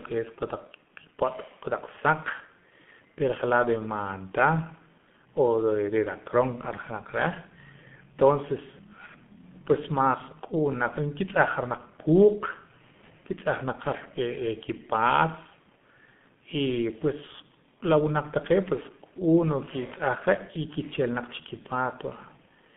ke es kotaq kipo't kotaq saq pero je'laa' de maanta o de dacrón nq'arja naq reh tonses pues mas q'uun naq nkitz'ajara naq kuuq nkitz'aj naq ar kipaas y pues la winaq taqee' pues q'uun n'oo kitz'aaj qa y ki'chilanaq chikipaat